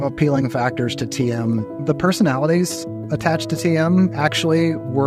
appealing factors to TM. The personalities attached to TM actually were